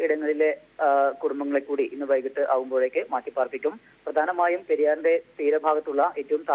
ഇടങ്ങളിലെ കുടുംബങ്ങളെ കൂടി ഇന്ന് വൈകിട്ട് ആകുമ്പോഴേക്ക് മാറ്റി പാർപ്പിക്കും പ്രധാനമായും പെരിയാറിന്റെ തീരഭാഗത്തുള്ള ഏറ്റവും